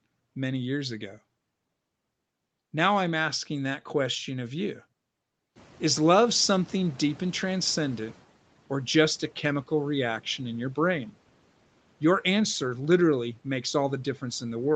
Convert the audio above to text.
many years ago. Now I'm asking that question of you Is love something deep and transcendent, or just a chemical reaction in your brain? Your answer literally makes all the difference in the world.